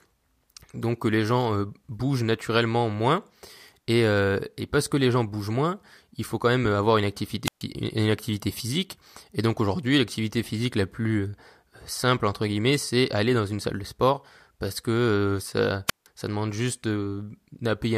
donc que les gens bougent naturellement moins. Euh, et, parce que les gens bougent moins, il faut quand même avoir une activité, une activité physique. Et donc aujourd'hui, l'activité physique la plus euh, simple, entre guillemets, c'est aller dans une salle de sport, parce que euh, ça, ça demande juste d'appuyer